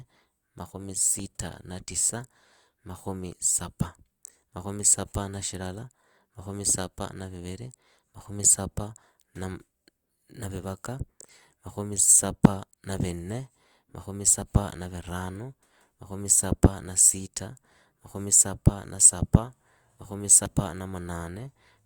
makhomi sita na tisa, makhomi sapa. Makhomi sapa na shilala, makhomi sapa na viviri, makhomi sapa na vivaka, makhomi sapa na vinne, makhomi sapa na viranu, makhomi sapa na sita, makhomi sapa na sapa, makhomi sapa na munane,